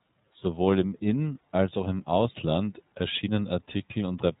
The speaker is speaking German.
Sowohl im In- als auch im Ausland erschienen Artikel und